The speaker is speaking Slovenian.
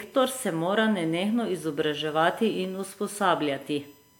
Lektor se mora nenehno izobraževati in usposabljati.